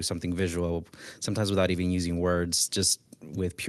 something visual, sometimes without even using words, just with